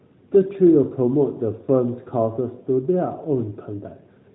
the trio promote the firm's courses to their own contacts